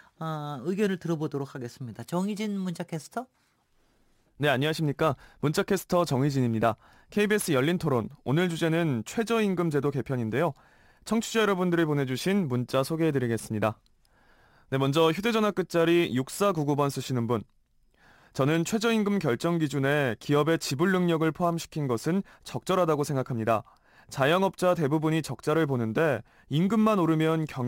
어, 의견을 들어보도록 하겠습니다. 정희진 문자캐스터? 네, 안녕하십니까. 문자캐스터 정희진입니다. KBS 열린 토론, 오늘 주제는 최저임금 제도 개편인데요. 청취자 여러분들이 보내주신 문자 소개해드리겠습니다. 네, 먼저 휴대전화 끝자리 6499번 쓰시는 분. 저는 최저임금 결정 기준에 기업의 지불 능력을 포함시킨 것은 적절하다고 생각합니다. 자영업자 대부분이 적자를 보는데 임금만 오르면 경영을